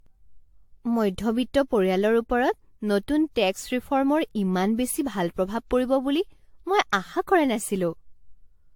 মধ্যবিত্ত পৰিয়ালৰ ওপৰত নতুন টেক্স ৰিফৰ্মৰ ইমান বেছি ভাল প্ৰভাৱ পৰিব বুলি মই আশা কৰা নাছিলোঁ।